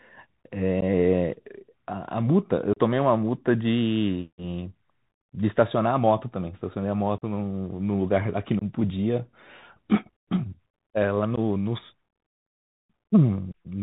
É, a, a multa, eu tomei uma multa de, de estacionar a moto também. Estacionei a moto num, num lugar lá que não podia. É, lá no, no,